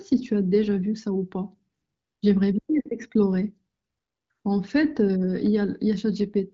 si tu as déjà vu ça ou pas. J'aimerais bien explorer. En fait, euh, il y a, il y a ChatGPT,